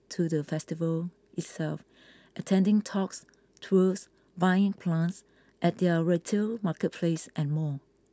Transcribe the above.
to the festival itself attending talks tours buying plants at their retail marketplace and more